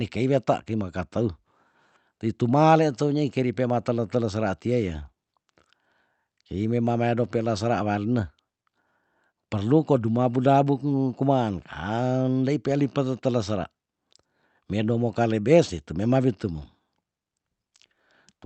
kei weta kei meke teu tei tumale teu nyei keri pe ma tele tele sera tie ya kei mema meado pela sera wealuna perlu ko du mabu dabu dabu kung kuman kaan ndei peli peteteles sera medo mo kalebe si tu memang witum